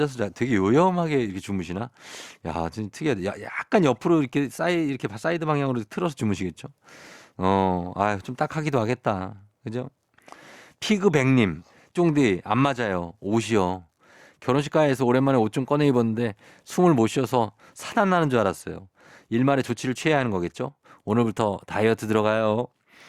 자, 되게 요염하게 이렇게 주무시나? 야, 진짜 특이하다. 야, 약간 옆으로 이렇게 사이, 이렇게 사이드 방향으로 틀어서 주무시겠죠? 어, 아유, 좀 딱하기도 하겠다. 그죠? 피그백님, 쫑디, 안 맞아요. 옷이요. 결혼식 가에서 오랜만에 옷 좀 꺼내 입었는데 숨을 못 쉬어서 사단 나는 줄 알았어요. 일말의 조치를 취해야 하는 거겠죠? 오늘부터 다이어트 들어가요.